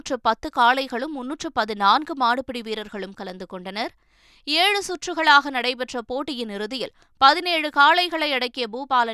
பத்து காளைகளும் முன்னூற்று பதினான்கு மாடுபிடி வீரர்களும் கலந்து கொண்டனர் ஏழு சுற்றுகளாக நடைபெற்ற போட்டியின் இறுதியில் பதினேழு காளைகளை அடக்கிய பூபாலன்